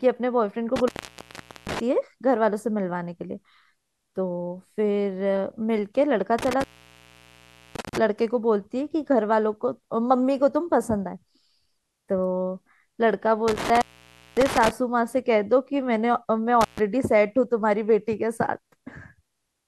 अपने बॉयफ्रेंड को है घर वालों से मिलवाने के लिए तो फिर मिलके लड़का लड़के को बोलती है कि घर वालों को मम्मी को तुम पसंद आए तो लड़का बोलता सासू माँ से कह दो कि मैंने मैं ऑलरेडी सेट हूँ तुम्हारी बेटी के साथ